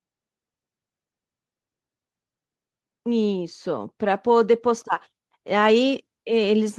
Isso, para poder postar. Aí eh, eles não